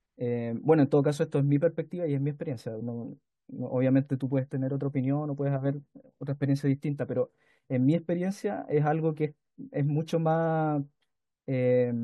Eh, bueno, en todo caso, esto es mi perspectiva y es mi experiencia. No- no- obviamente tú puedes tener otra opinión o puedes haber otra experiencia distinta, pero en mi experiencia es algo que es, es mucho más, eh,